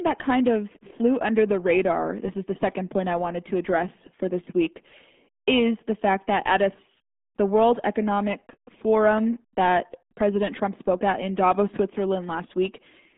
that kind of flew under the radar, this is the second point I wanted to address for this week, is the fact that at a, the World Economic Forum that President Trump spoke at in Davos, Switzerland last week,